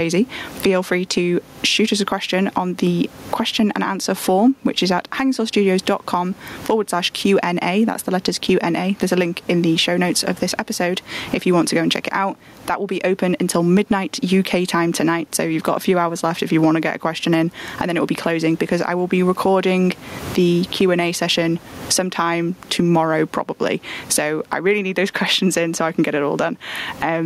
Daisy, feel free to shoot us a question on the question and answer form, which is at hangsawstudios.com forward slash QNA. That's the letters QNA. There's a link in the show notes of this episode if you want to go and check it out. That will be open until midnight UK time tonight. So you've got a few hours left if you want to get a question in, and then it will be closing because I will be recording the Q&A session sometime tomorrow probably. So I really need those questions in so I can get it all done. Um,